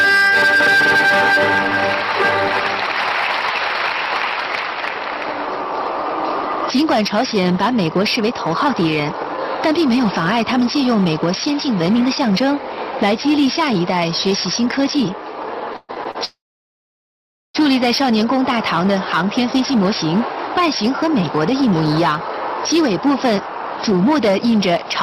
尽管朝鲜把美国视为头号敌人，但并没有妨碍他们借用美国先进文明的象征，来激励下一代学习新科技。矗立在少年宫大堂的航天飞机模型，外形和美国的一模一样，机尾部分瞩目的印着朝